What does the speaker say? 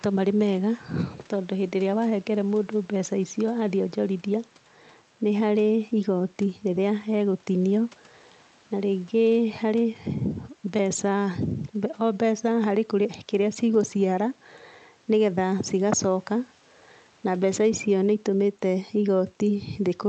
marĩ mega tondũ hĩndĩ wahengera mũndũ mbeca icio athiĩ onjorithia, nĩ harĩ igoti rĩrĩa egũtinio na rĩngĩ harĩ mbeca, o mbeca harĩ kĩrĩa cigũciara nĩgetha cigacoka na mbeca icio nĩitũmĩte igoti rĩkũre